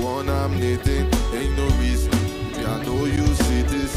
one I'm needing Ain't no reason I know you see this